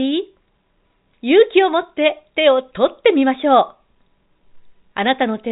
い勇気を持って手を取ってみましょう。あなたの手